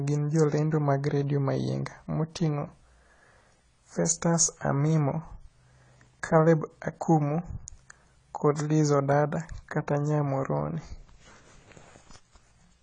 gin jo lendo mag Radio Mayienga moting'o Festus Amimo, Caleb Akumu, kod Liz Odada kata nya Muhoroni.